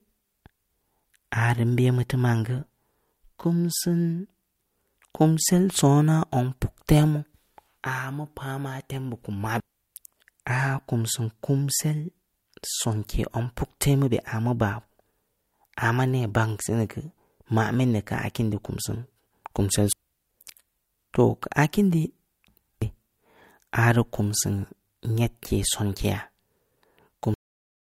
ari nbe mu teu man geu, kum sin kumsel sona zong puktemu, aah mu pah ma tembeu, kum mabe reu, ah kumnsin kumsel sonke zong puk temu beh, aah mu bah ah ma neh ban seni geu, mamin keu akin deu kumsin kumsel sonke, toh keu akin di, ari kum sin myedke sonkeya kumsin